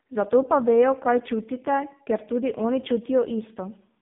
Zato pa vejo, kaj čutite, ker tudi oni čutijo isto.